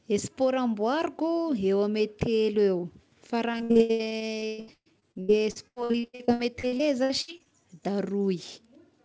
Eh sport amboariko eo ame telo eo fa raha gne gne sport hiteka amin'ny tele zashy da roy.